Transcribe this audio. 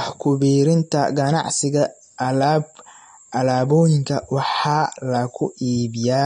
ku biirinta Ganacsiga Alaabooyinka waxaa lagu iibiyaa